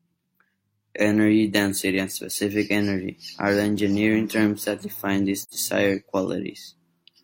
Energy density and specific energy are the engineering terms that define these desired qualities.